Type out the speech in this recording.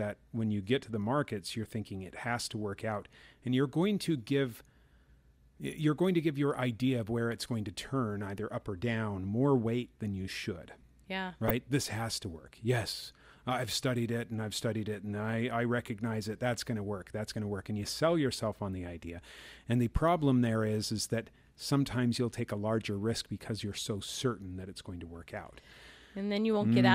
that when you get to the markets, you're thinking it has to work out, and you're going to give you're going to give your idea of where it's going to turn either up or down more weight than you should. Yeah. Right? This has to work. Yes. I've studied it and I've studied it and I, I recognize it. That's going to work. That's going to work. And you sell yourself on the idea. And the problem there is, is that sometimes you'll take a larger risk because you're so certain that it's going to work out. And then you won't mm. get